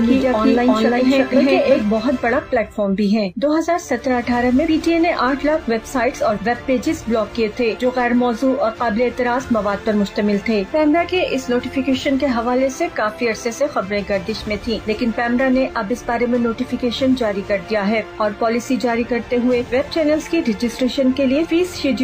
media की online शक्ल है बल्कि एक बहुत बड़ा प्लेटफॉर्म भी है में 2017-18 में पीटीए ने 8 लाख वेबसाइट्स और वेब पेजेस ब्लॉक किए थे जो गैर मौजू और काबिल एतराज मवाद आरोप मुश्तमिल थे पैमरा के इस नोटिफिकेशन के हवाले ऐसी काफी अरसे ऐसी खबरें गर्दिश में थी लेकिन पैमरा ने अब इस बारे में नोटिफिकेशन जारी कर दिया है और पॉलिसी जारी करते हुए वेब चैनल्स की रजिस्ट्रेशन के लिए फीस शेड्यूल